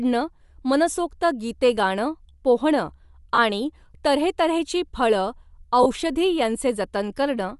मनसोक्त गीते गाणं, पोहणं आणि तऱ्हेतऱ्हेची फळं औषधी यांचे जतन करणं,